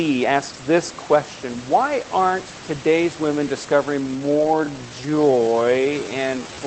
Lee asks this question Why aren't today's women discovering more joy and